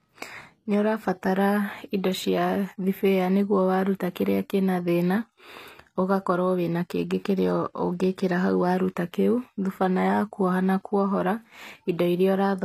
Nĩ ũrabatara indo cia thibĩya nĩguo waruta kĩrĩa kĩna thĩna, ũgakorwo wĩna kĩngĩ kĩrĩa ũngĩkĩra hau waruta kĩu. Thubana ya kuoha na kuohora indo iria